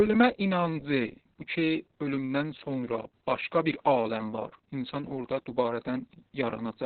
Ölümə inancı bu ki, ölümdən sonra başqa bir aləm var. İnsan orada dubarədən yaranacaq,